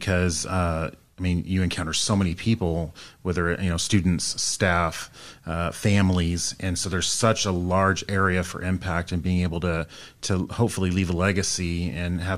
because, uh, I mean, you encounter so many people, whether you know students, staff, uh, families, and so there's such a large area for impact and being able to to hopefully leave a legacy and have